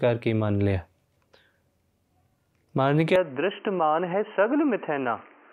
ਕਰਕੇ ਮੰਨ ਲਿਆ ਮਾਨ ਨੇ ਕਿਹਾ ਦ੍ਰਿਸ਼ਟਮਾਨ ਹੈ ਸਗਲ ਮਿਥੈਨਾ